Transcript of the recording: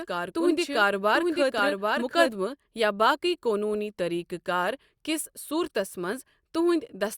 كاركن چھِ تُہٕنٛدِ کارٕبارٕ خٲطرٕ مُقدِمہٕ یا باقٕیہ قونوٗنی طٔریٖقہٕ کار کِس صوٗرتس منٛز تُہٕنٛدۍ